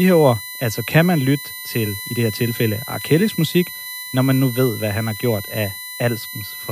her ord, altså kan man lytte til, i det her tilfælde, R. Kellys musik, når man nu ved, hvad han har gjort af alskens